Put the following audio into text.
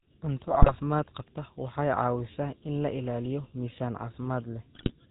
Cunto caafimaad qabta waxay caawisaa in la ilaaliyo miisaan caafimaad leh.